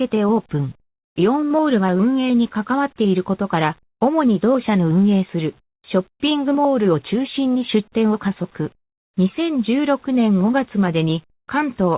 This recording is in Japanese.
けてオープン。イオンモールが運営に関わっていることから、主に同社の運営するショッピングモールを中心に出店を加速。2016年5月までに関東、